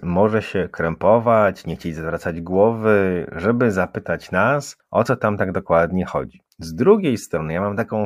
może się krępować, nie chcieć zwracać głowy, żeby zapytać nas, o co tam tak dokładnie chodzi. Z drugiej strony, ja mam taką